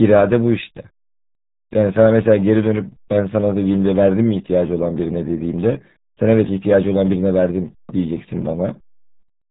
İrade bu işte. Yani sana mesela geri dönüp ben sana dediğimde verdim mi ihtiyacı olan birine dediğimde sen evet ihtiyacı olan birine verdim diyeceksin bana.